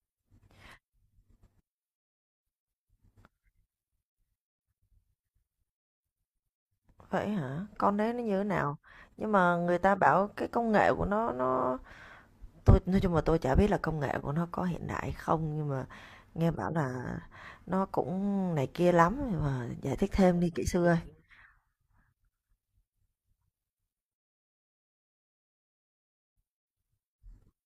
Vậy hả? Con đấy nó như thế nào? Nhưng mà người ta bảo cái công nghệ của nó nó Tôi nói chung là tôi chả biết là công nghệ của nó có hiện đại không, nhưng mà nghe bảo là nó cũng này kia lắm, nhưng mà giải thích thêm đi kỹ sư ơi.